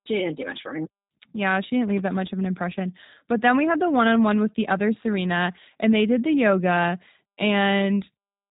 She didn't do much for me. Yeah, she didn't leave that much of an impression. But then we had the one on one with the other Serena, and they did the yoga. And